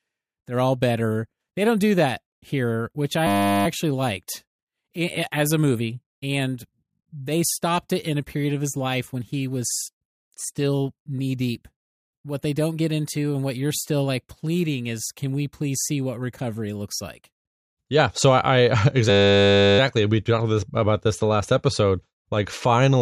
they're all better. They don't do that here, which I actually liked as a movie and they stopped it in a period of his life when he was still knee deep. What they don't get into and what you're still like pleading is can we please see what recovery looks like? Yeah. So I, I exactly we talked this, about this the last episode. Like finally,